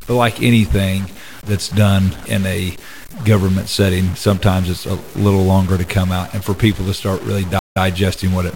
but like anything that's done in a government setting, sometimes it's a little longer to come out and for people to start really digesting what it